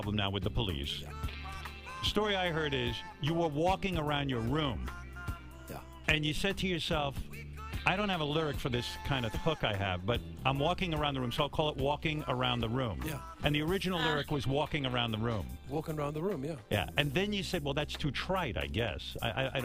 album now with the police, the story I heard is you were walking around your room. Yeah. And you said to yourself, I don't have a lyric for this kind of hook I have, but I'm walking around the room, so I'll call it walking around the room. Yeah. And the original lyric ah. was walking around the room. Walking around the room, yeah. Yeah. And then you said, well, that's too trite, I guess. I, I, I